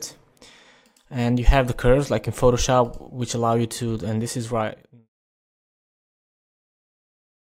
it and you have the curves like in Photoshop which allow you to and this is right mm, this is advanced